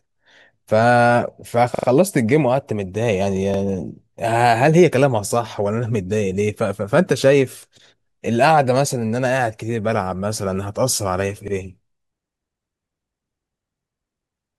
ف... فخلصت الجيم وقعدت متضايق يعني, يعني هل هي كلامها صح ولا انا متضايق ليه ف... ف... فانت شايف القعده مثلا ان انا قاعد كتير بلعب مثلا هتأثر عليا في ايه